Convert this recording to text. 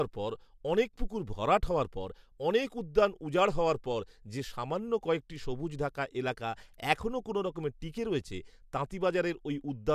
পর, অনেক পুকুর ভরাট হওয়ার পর, অনেক উদ্যান উজাড় হওয়ার পর, যে সামান্য কয়েকটি সবুজঢাকা এলাকা এখনও কোনো রকমে টিকে রয়েছে, তাঁতীবাজারের ওই উদ্যান